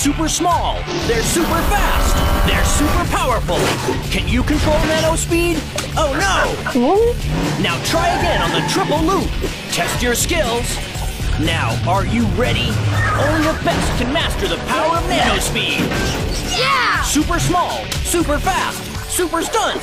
super small. They're super fast. They're super powerful. Can you control Nano Speed? Oh no! Now try again on the triple loop. Test your skills. Now, are you ready? Only the best can master the power of Nano Speed. Yeah! Super small, super fast, super stunts.